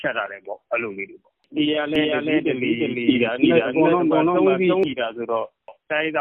ချက်တာလေပေါ့အဲ့လိုလေးတွေပေါ့ဒီကလည်းတတိတလီရှိတာအကုန်လုံးမှာ၃ပြီးရှိတာဆိုတော့တိုင်းတ